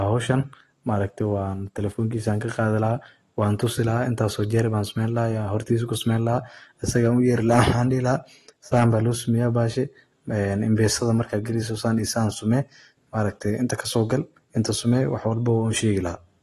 lahay hoshan, telefonkisa ayan kaqadhi lahay wantusi lahay intas oo jer ban sameyni lahay hortisa kusameyni lahay, asaga ayan uyeri lahay waxan dihi lahay san ba losameya bahashi impesadha markad galeyso san iyo san samee inta kasogal inta samee wax walbo wan ushegi lahay.